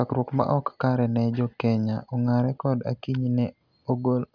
Chakruok ma ok kare ne Jo Kenya, Ongare kod Akinyi ne ogol